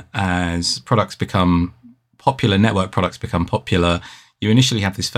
as products become popular, network products become popular, you initially have this